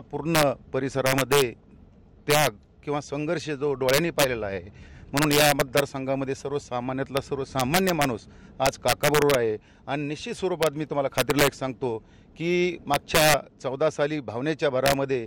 पूर्ण परिसरामध्ये त्याग किंवा संघर्ष जो डोळ्यांनी पाहिलेला आहे म्हणून या मतदारसंघामध्ये सर्वसामान्यातला सर्वसामान्य माणूस आज काकाबरोबर आहे आणि निश्चित स्वरूपात मी तुम्हाला खात्रीला एक सांगतो की मागच्या चौदा साली भावनेच्या भरामध्ये